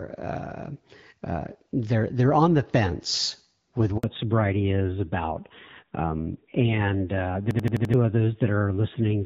Uh, uh, they're they're on the fence with what sobriety is about. Um, and uh, there others that are listening